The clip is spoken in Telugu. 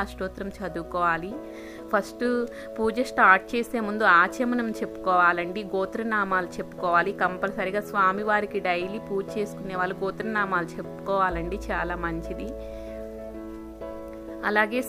అష్టోత్తరం చదువుకోవాలి ఫస్ట్ పూజ స్టార్ట్ చేసే ముందు ఆచమనం చెప్పుకోవాలండి గోత్రనామాలు చెప్పుకోవాలి కంపల్సరిగా స్వామివారికి డైలీ పూజ చేసుకునే వాళ్ళు గోత్రనామాలు చెప్పుకోవాలండి చాలా మంచిది అలాగే